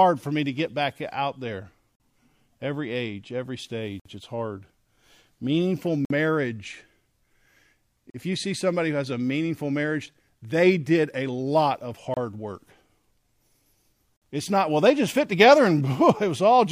hard for me to get back out there. Every age, every stage, it's hard. Meaningful marriage. If you see somebody who has a meaningful marriage, they did a lot of hard work. It's not well. They just fit together, and it was all